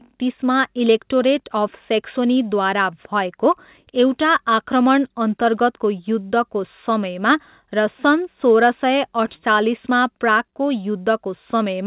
एकतिसमा electorate of सेक्सोनीद्वारा भएको एउटा आक्रमणअन्तर्गतको युद्धको समयमा र सन् सोह्र सय अठचालिसमा प्रागको युद्धको समयमा